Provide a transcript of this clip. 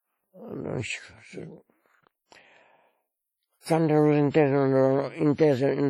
no isco su tando intesos